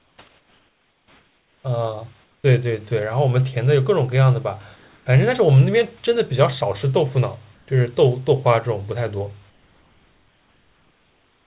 嗯，对对对，然后我们甜的有各种各样的吧，反正但是我们那边真的比较少吃豆腐脑，就是豆豆花这种不太多。